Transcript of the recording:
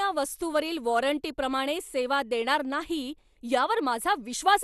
या वस्तूवरील वॉरंटीप्रमाणे सेवा देणार नाही यावर माझा विश्वासच